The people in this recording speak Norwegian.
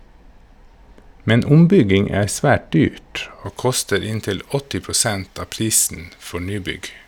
Men ombygging er svært dyrt, og koster inntil 80 prosent av prisen for nybygg.